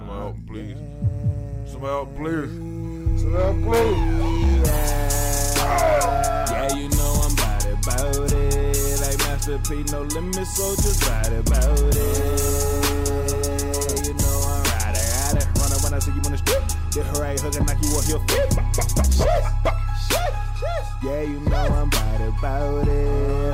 12 players. So well, Yeah, you know I'm bout it, bout it. Like Master P, no limit, so just ride it, it. You know I'm ride it, ride it. Run up when I see you on the strip. Get her right hook and knock you off your feet. Yeah, you know I'm bout it, bout it.